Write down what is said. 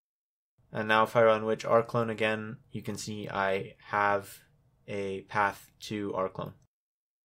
And now if I run which rclone again, you can see I have a path to rclone.